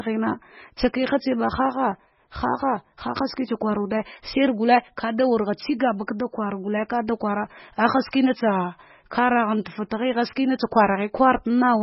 hena shika sak wawalde makaranta ah ha ha haske tsa kua wude shurgufe kada wurghe agaba kada kwara kwara ahor skantsa, karafte dagi na